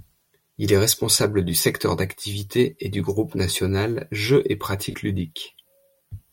Il est responsable du secteur d'activité et du groupe national Jeux et pratiques ludiques.